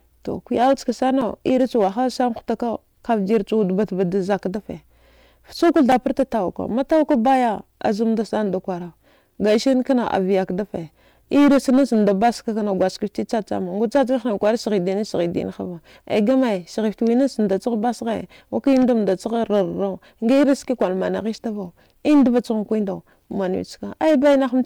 to kwalchkasanau irich wahalsana hutakau kavjirwud batbatda zakdafe fchuka thabarta tauka matauka baya azamdasanda kwara gasinan kna azyakdafe irachnachnda baska kna gwadjgaft titkw chachama bgawud chacham hni kwara sghi dine sghidin hava aigama sghiftwi nachndachagh basghe yaudamda chagha rarra nga irich skne kwal managhistava indvachaghan kwindau manwiska aya baya nah